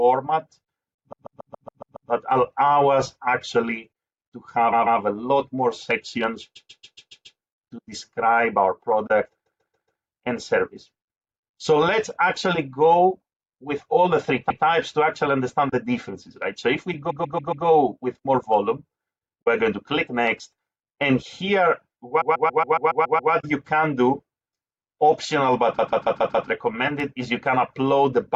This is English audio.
format that allows us actually to have a lot more sections to describe our product and service. So let's actually go with all the three types to actually understand the differences, right? So if we go with more volume, we're going to click next, and here, what you can do, optional but recommended, is you can upload the